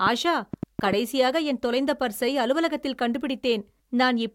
"ஆஷா, கடைசியாக என் தொலைந்த பர்ஸை அலுவலகத்தில் கண்டுபிடித்தேன், நான்